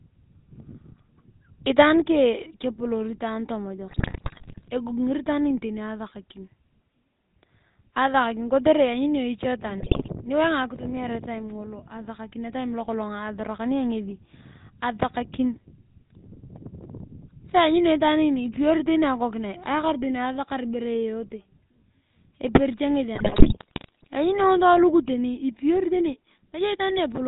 Itaan kepoloor tomojong egogenger itaan ngini tani asakakiri kotere lanyuni ichi itaan niwainga akitumia etine ngolo asakakin etime lokolong asorokanea ngesi sasa itaan ngini ipiyoni asakar eperi aha ngesi anairi lanyuni itaani